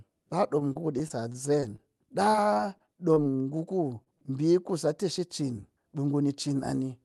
ɗaa ɗom ngu ɗi sat zeen ɗaa ɗom ngu sat tɨ ɓii ku shi cin ɓe ngu ni cin a ni